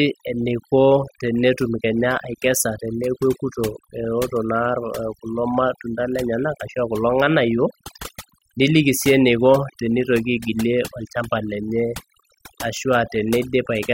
eneiko teneeku oto eneiko teneikes kulo matunda lenyenak ashua kulo matunda liniki sii eneiko olchamba lenye ashua teneidim aikesa